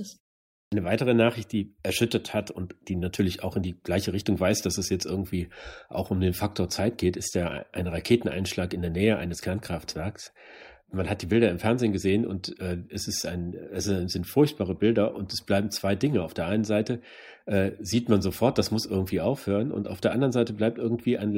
Eine weitere Nachricht, die erschüttert hat und die natürlich auch in die gleiche Richtung weist, dass es jetzt irgendwie auch um den Faktor Zeit geht, ist der ein Raketeneinschlag in der Nähe eines Kernkraftwerks man hat die Bilder im Fernsehen gesehen und äh, es ist ein, es sind furchtbare Bilder und es bleiben zwei Dinge. Auf der einen Seite äh, sieht man sofort, das muss irgendwie aufhören und auf der anderen Seite bleibt irgendwie ein